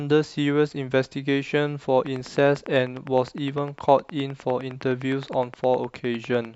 under serious investigation for incest and was even called in for interviews on four occasions